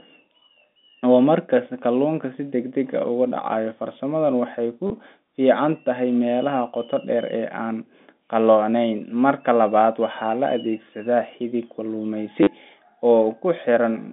oo markaas kalluunka si degdeg ah ugu dhacayo. Farsamadani waxay ku fiican tahay meelaha qoto dheer ee aan qalloocnayn. Marka labaad, waxaa la adeegsadaa xadhig kalluumaysi oo uu ku xiranyahay